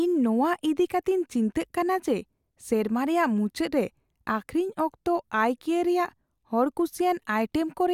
ᱤᱧ ᱱᱚᱣᱟ ᱤᱫᱤ ᱠᱟᱛᱮᱧ ᱪᱤᱱᱛᱟᱹᱜ ᱠᱟᱱᱟ ᱡᱮ ᱥᱮᱨᱢᱟ ᱨᱮᱭᱟᱜ ᱢᱩᱪᱟᱹᱫ ᱨᱮ ᱟᱠᱷᱨᱤᱧ ᱚᱠᱛᱚ ᱟᱭᱠᱤᱭᱟ ᱨᱮᱭᱟᱜ ᱦᱚᱲᱠᱩᱥᱤᱭᱟᱜ ᱟᱭᱴᱮᱢ ᱠᱚ